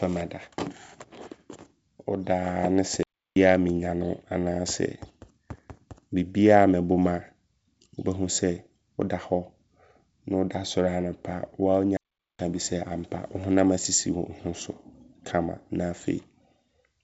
ada. Wodaaa ne sɛ biaa ammɛnyane wo anaasɛ bibiaa ammɛbom a woda hɔ ne woda sɔre anɔpa a woaa wonya bi sɛ ampa wo honam asisi wo ho so kama. Na afei